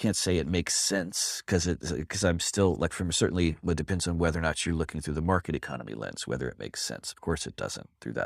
can't say it makes sense because it because I'm still like from certainly it depends on whether or not you're looking through the market economy lens whether it makes sense. Of course, it doesn't through that